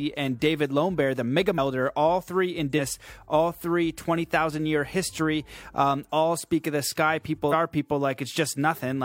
and David Lone Bear, the Mi'kmaq elder, all three indigenous, all three 20,000 year history, um, all speak of the sky people, star people, like it's just nothing.